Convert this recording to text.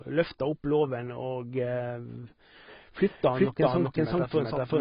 Og løfta opp låven og flytta han noen centimeter før hun satt den